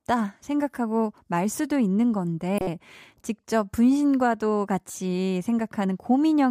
없다 생각하고 말 수도 있는 건데, 직접 분신과도 같이 생각하는 고민형을